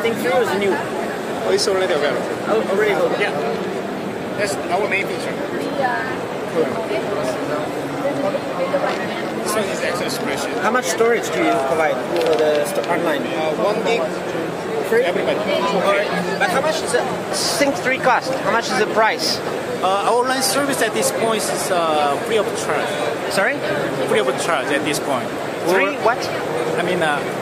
Thinkfree or is it new? Oh, it's already available. Oh, already available. Yeah. That's our main feature. Cool. So is Excel spreadsheet. How much storage do you provide for the online? Uh, one gig everybody. Okay. But how much is a Thinkfree cost? How much is the price? Uh, our online service at this point is uh, free of charge. Sorry? Free of charge at this point. Free what? I mean, uh,